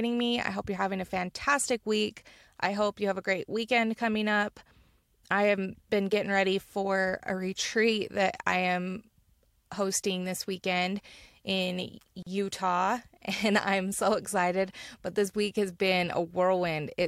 me. I hope you're having a fantastic week. I hope you have a great weekend coming up. I have been getting ready for a retreat that I am hosting this weekend in Utah, and I'm so excited. But this week has been a whirlwind.